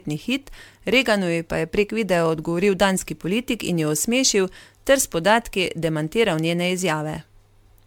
hit, Reganovi pa je prek videa odgovoril danski politik in jo osmešil ter s podatki demantiral njene izjave.